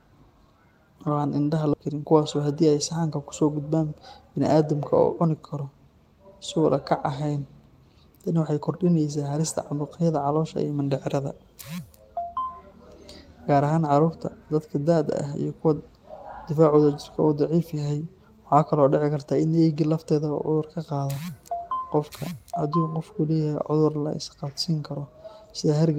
oo aan indhaha karin kuwaasoo haddii ay saxanka kusoo gudbaan bini’aadamka uu cuni karo si aan ula kac ahayn. Tani waxay kordhinaysaa halista caabuqyada caloosha iyo mindhicirada, gaar ahaan carruurta, dadka da’da ah, iyo kuwa difaacooda jirka uu daciif yahay. Waxaa kaloo dhici karta in eygii lafteeda uu cudur ka qaado qofka haddii qofku leeyahay cudur la isqaadsiin karo sida